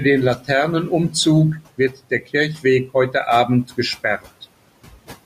den Laternenumzug wird der Kirchweg heute Abend gesperrt.